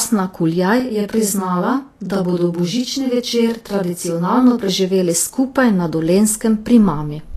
Kuljaj je priznala, da bodo božični večer tradicionalno preživeli skupaj na Dolenjskem pri mami.